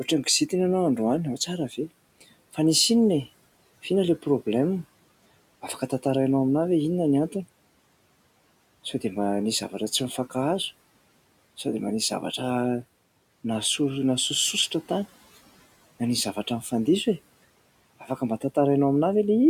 Ohatran'ny kizitina ianao androany, ao tsara ve? Fa nisy inona e? F'inona lay problème? Afaka tantarainao aminaht ve inona ny antony? Sao de mba nisy zavatra tsy nifankahazo? Sao de mba nisy zavatra nahaso- nahasosososotra tany? Na nisy zavatra nifandiso e? Afaka mba tantarainao aminahy ve ilay